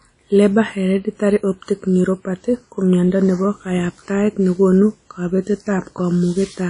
Leber hereditary optic neuropathy ko miondo nebo kayaptaet nekonu kabetetab kamugetab